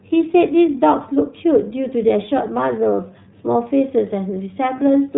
he said these dogs look cute due to their short muzzles small faces and resemblance to